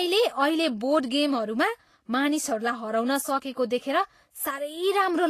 आईले अहिले बोर्ड गेमहरूमा मानिसहरूलाई हराउन सकेको देखेर साह्रै राम्रो